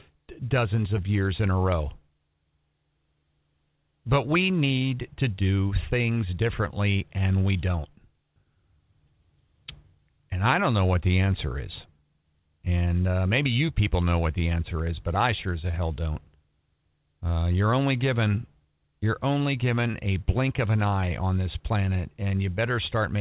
d- dozens of years in a row. But we need to do things differently, and we don't. And I don't know what the answer is. And uh, maybe you people know what the answer is, but I sure as a hell don't. Uh, you're only given you're only given a blink of an eye on this planet, and you better start